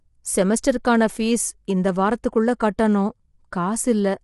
செமஸ்டருக்கான fees இந்த வாரத்துக்குள்ள கட்டணும். காசு இல்ல.